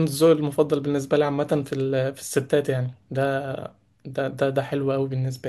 الذوق المفضل بالنسبه لي عامه في ال- في الستات يعني ده ده ده ده حلو قوي بالنسبه